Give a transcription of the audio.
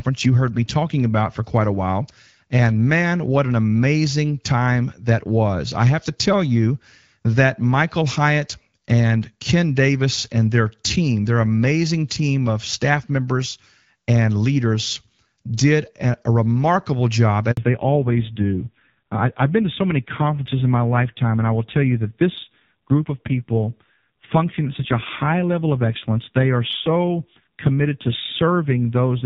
you heard me talking about for quite a while. And man, what an amazing time that was. I have to tell you that Michael Hyatt and Ken Davis and their team, their amazing team of staff members and leaders, did a, remarkable job as they always do. I, have been to so many conferences in my lifetime, and I will tell you that this group of people function at such a high level of excellence. They are so committed to serving those